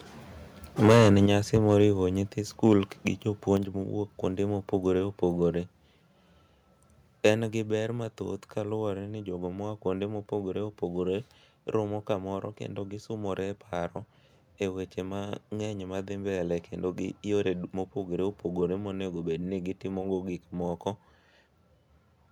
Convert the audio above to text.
Mae en nyasi moriwo nyithi skul gi jopuonj mowuok kuonde mopogore opogore. En gi ber mathoth kaluwore ni jogo moa kuonde mopogore opogore romo kamoro kendo gisumore paro e weche mang'eny madhi mbele kendo gi yore du mopogore opogore monego bed ni gitimo go gik moko.